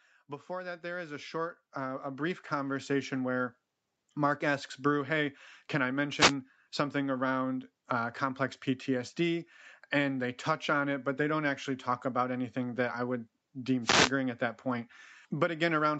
Before that, there is a short, uh, a brief conversation where Mark asks Bru, Hey, can I mention something around uh, complex PTSD? And they touch on it, but they don't actually talk about anything that I would deem triggering at that point. But again, around